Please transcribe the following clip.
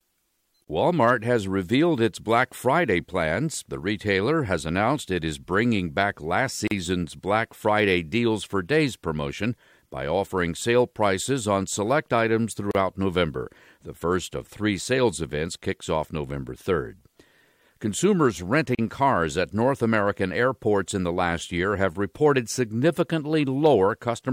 Walmart has revealed its Black Friday plans. The retailer has announced it is bringing back last season's Black Friday Deals for Days promotion by offering sale prices on select items throughout November. The first of three sales events kicks off November 3rd. Consumers renting cars at North American airports in the last year have reported significantly lower customer